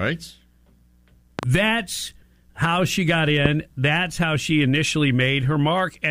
Right. That's how she got in. That's how she initially made her mark,